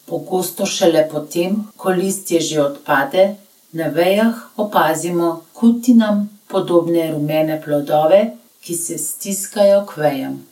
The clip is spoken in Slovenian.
Pogosto šele potem, ko listje že odpade, na vejah opazimo kutinam podobne rumene plodove, ki se stiskajo k vejam.